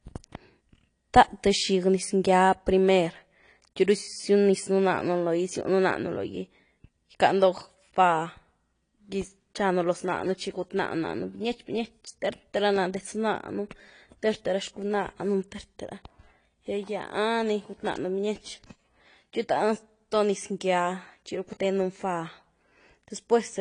Táa'h th bxig niz ngýa primer txiru gysiwniz nu’ náanu lo’gy, gy siwnu náanu logygycanuu doh fá gytchánu loz-nánutxi gút-nanu nánu binietx-binietx, térte ra na- detz nánu, térte ra xcunánu térte rá, te gýáni, gút-nanu binietx, txi gytánu ztó niz ngýa txi cútenu ny fá, desúés de